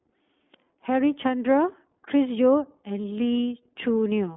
Harichandra Chris Yeo and Lee Choo Neo